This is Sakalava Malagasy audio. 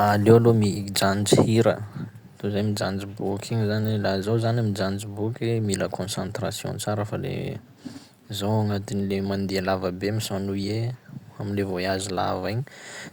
Aleo aloha mi- mijanjy hira toy zay mijanjy boky igny zany, laha zaho zany mijanjy boky mila concentration tsara fa le zaho agnatin'le mandeba lava be mi-s'ennuier am'le voyage lava igny